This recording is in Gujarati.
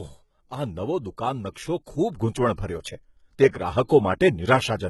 ઓહ, આ નવો દુકાન નકશો ખૂબ ગૂંચવણભર્યો છે. તે ગ્રાહકો માટે નિરાશાજનક